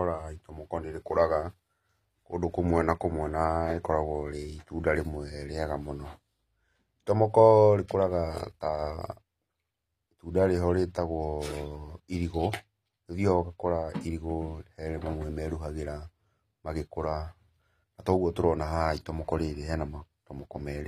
itomoko nĩ rĩkũraga kũndũ kũmwe na kũmwe na rĩkoragwo rĩ itunda rĩmwe rĩega mũno, itomoko rĩkũraga ta, itunda rĩho rĩtagwo, irigũ, ũthiaga ũgakora irigũ he rĩmwe makeruhagĩra magĩkũra, na toguo tũrona haha itomoko rĩrĩ, he na matomoko merĩ